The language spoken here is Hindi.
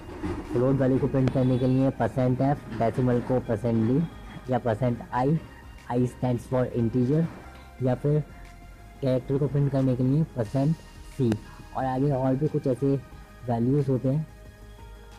फ्लोट वैल्यू को प्रिंट करने के लिए परसेंट एफ डेसिमल को परसेंट डी या percent I I stand for integer या फिर कैरेक्टर को प्रिंट करने के लिए परसेंट सी और आगे और भी कुछ ऐसे वैल्यूज़ होते हैं